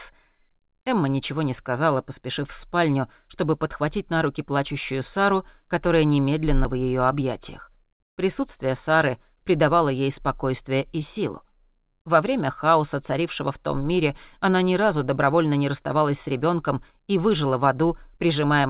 Эмма ничего не сказала, поспешив в спальню, чтобы подхватить на руки плачущую Сару, которая немедленно ее объятиях. Присутствие Сары придавало ей спокойствие и силу. Во время хаоса, царившего в том мире, она ни разу добровольно не расставалась с ребенком и выжила в аду, прижимая